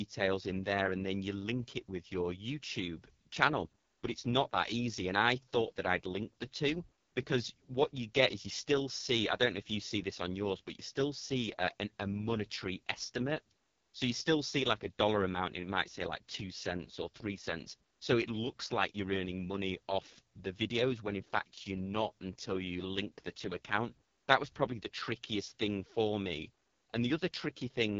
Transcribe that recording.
details in there and then you link it with your YouTube channel. But it's not that easy. And I thought that I'd link the two because what you get is you still see, I don't know if you see this on yours, but you still see a, uh, an, a monetary estimate. So you still see like a dollar amount and it might say like two cents or three cents. So it looks like you're earning money off the videos when in fact you're not until you link the two account. That was probably the trickiest thing for me. And the other tricky thing